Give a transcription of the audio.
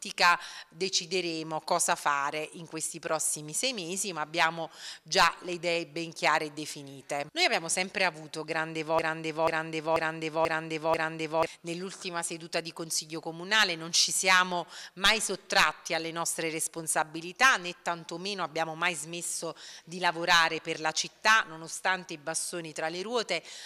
politica, decideremo cosa cosa fare in questi prossimi sei mesi, ma abbiamo già le idee ben chiare e definite. Noi abbiamo sempre avuto grande voglia nell'ultima seduta di Consiglio Comunale, non ci siamo mai sottratti alle nostre responsabilità né tantomeno abbiamo mai smesso di lavorare per la città, nonostante i bastoni tra le ruote,